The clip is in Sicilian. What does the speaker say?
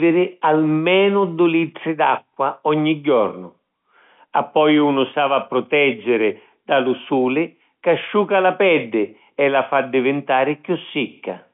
almenu du’ litra d’acqua ogni jornu. Appoi unu s’havi a prutèggiri da lu suli ca asciuca la peddi e la fa addivintari chiù sicca.